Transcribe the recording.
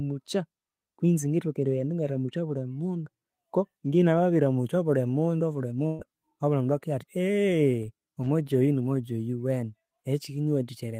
erinyiramukyakwinzi ngithoka erighenda ingaramukya obuli mundu niko ngibya namabiramukya obulimundu bulimundu obulimundu obulimundu akibugha athi omojo oyu nimojo oyuwene. Eki kikinyiwathikya